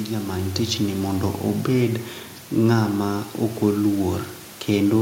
ja many tich mondo obed ng'ama ok oluor kendo